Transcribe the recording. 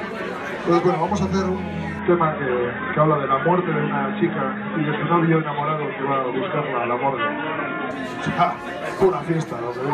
Entonces, bueno, vamos a hacer un tema que, habla de la muerte de una chica y de su novio enamorado que va a buscarla a la morgue. una fiesta, lo